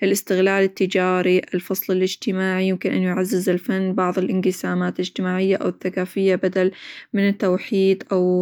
الاستغلال التجاري، الفصل الإجتماعي، يمكن أن يعزز الفن بعظ الانقسامات الإجتماعية، أو الثقافية بدل من التوحيد، أو